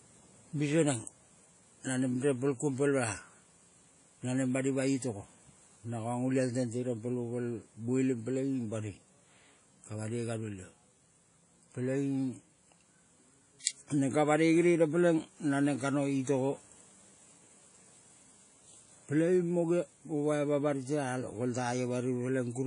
neng naneng rempel, kuang pel mela naneng banima itogo. Olial tente rempel mo pel mueleng peleing banoi ka banoi gal olial peleing mo baima bari tealong, goltaio bari bari peleng gurung